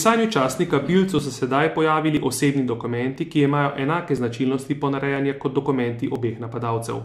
pisanju časnika Bild so se sedaj pojavili osebni dokumenti, ki imajo enake značilnosti ponarejanja kot dokumenti obeh napadalcev.